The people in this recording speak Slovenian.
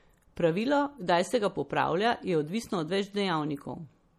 Pravilo, kdaj se ga popravlja, je odvisno od več dejavnikov.